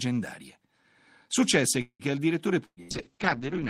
leggendarie. Successe che al direttore pugliese caddero in